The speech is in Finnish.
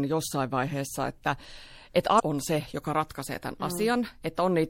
jossain vaiheessa, että, että on se, joka ratkaisee tämän mm. asian, että on niitä